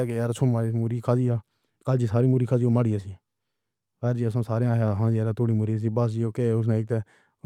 مُرغی کا ساج ساری مُرغی کا مَاڑی سی بات جیسے سارے ہیں۔ ہاں جیرا تھوڑی مُرغی سی بس کے ایک